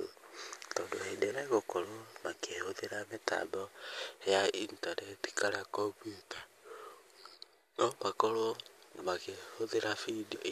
tondũ hĩndĩ megũkorwo makĩhũthĩra mĩtambo ya intaneti kana kompiuta no makorwo makĩhũthĩra bidiũ